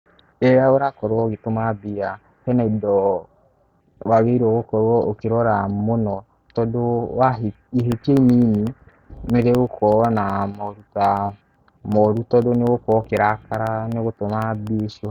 Rĩrĩa ũrakorwo ũgĩtũma mbia hena indo wagĩrĩirwo gũkora ũkĩrora mũno tondũ ihĩtia inini nĩ rĩgũkorwo na moruta moru tondũ nĩ ũgũkorwo ũkĩrakara nĩ gũtũma mbia icio